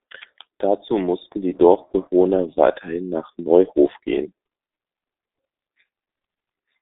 Dazu mussten die Dorfbewohner weiterhin nach Neuhof gehen.